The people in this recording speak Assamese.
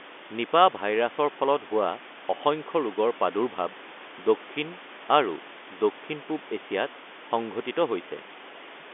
নিপা ভাইৰাছৰ ফলত হোৱা অসংখ্য ৰোগৰ প্ৰাদুৰ্ভাৱ দক্ষিণ আৰু দক্ষিণ-পূব এছিয়াত সংঘটিত হৈছে।